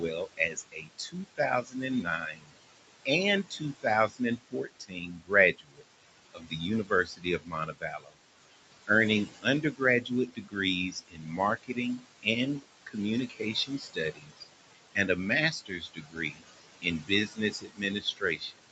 well as a 2009 and 2014 graduate of the University of Montevallo, earning undergraduate degrees in marketing and communication studies and a master's degree in business administration,